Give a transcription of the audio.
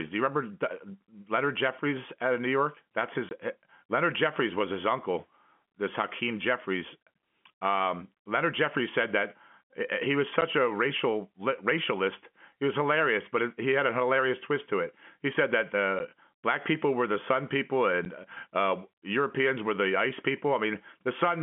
do you remember leonard jeffries out of new york that's his eh, leonard jeffries was his uncle this hakeem jeffries um, leonard jeffries said that he was such a racial racialist. He was hilarious, but he had a hilarious twist to it. He said that the black people were the sun people and uh, Europeans were the ice people. I mean, the sun